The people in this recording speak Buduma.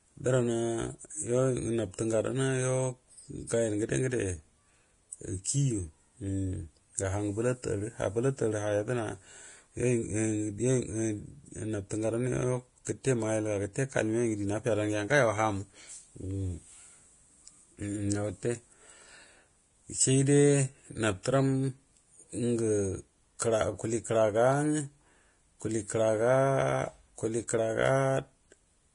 dran nabtə ngadana gayan ngəde ngəde kiju ha bəlatago nabtə ngadana gəte mayil gəte kailəm wute saide nabtram ngə kuli kəraga nga kuli kəraga-kuli kəraga